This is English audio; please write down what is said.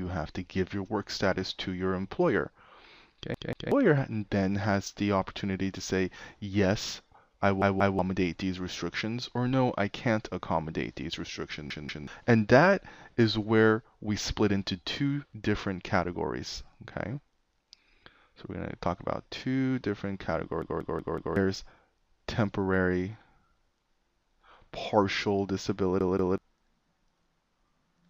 have to give your work status to your employer. Okay, your employer then has the opportunity to say, yes, I will accommodate these restrictions, or no, I can't accommodate these restrictions. And that is where we split into two different categories, okay? So we're going to talk about two different categories. There's temporary partial disability.